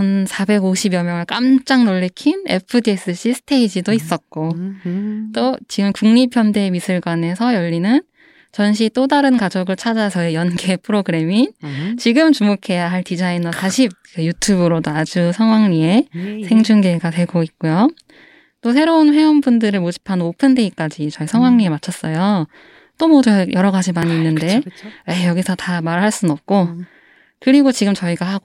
450여 명을 깜짝 놀래킨 FDSC 스테이지도 음. 있었고 음. 또 지금 국립현대미술관에서 열리는 전시 또 다른 가족을 찾아서의 연계 프로그램인 음. 지금 주목해야 할 디자이너 40 그 유튜브로도 아주 성황리에 예, 예. 생중계가 되고 있고요. 또 새로운 회원분들을 모집한 오픈데이까지 저희 성황리에 마쳤어요. 또 모두 뭐 여러 가지 많이 아, 있는데 아, 그쵸, 그쵸? 에이, 여기서 다 말할 순 없고 음. 그리고 지금 저희가 하고